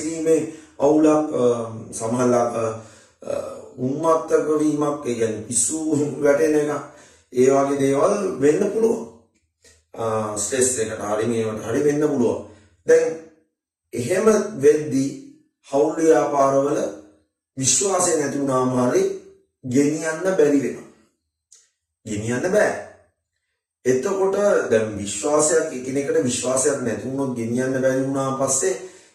හැසිරීමේ අවුලක් සමහරලාක උම්මත්තක වීමක් ඒ කියන්නේ පිස්සු වැටෙන එක ඒ වගේ දේවල් වෙන්න පුළුවන්. ස්ට්‍රෙස් එකට හරි මේවට හරි වෙන්න පුළුවන්. දැන් එහෙම වෙද්දී හවුල් ව්‍යාපාරවල විශ්වාසය නැති වුණාම හරි ගෙනියන්න බැරි වෙනවා. ගෙනියන්න බෑ. එතකොට දැන් විශ්වාසයක් එකිනෙකට විශ්වාසයක් නැති වුණොත් ගෙනියන්න බැරි වුණාන් පස්සේ